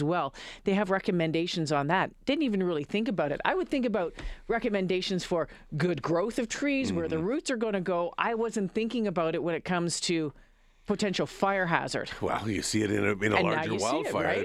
well. They have recommendations on that. Didn't even really think about it. I would think about recommendations for good growth of trees, mm-hmm. where the mm-hmm. roots are going to go. I wasn't thinking about it when it comes to potential fire hazard. Well, you see it in a, in a larger wildfire. It, right?